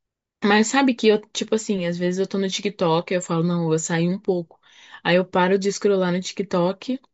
Mas sabe que eu, tipo assim, às vezes eu tô no TikTok, eu falo, não, eu vou sair um pouco. Aí eu paro de scrollar no TikTok,